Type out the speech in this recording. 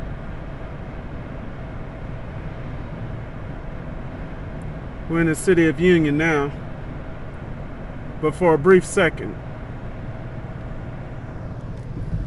We're in the city of Union now, but for a brief second,